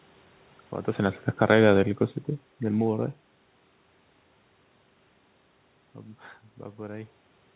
cuando te hacen las, las carreras del cosete, del muro, ¿eh? Va, va por ahí.